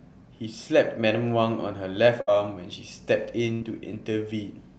he slapped Madam Wang on her left arm when she stepped in to intervene